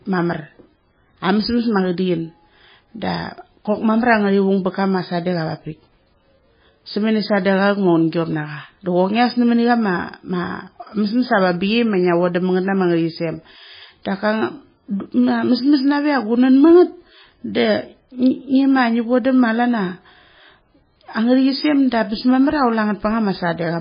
mamar. A mesmes ma achi dian da chok mamar ngathi vang bakama sodekavapik. Sa muni sadech ma aungiom na ca doach ngias namuni ama ma mesmes avabai ma ngia vodum maneth da ngi, ngi ma ngi vodum ma klan a angathi sem da bes mamar a klueth pangama sadeca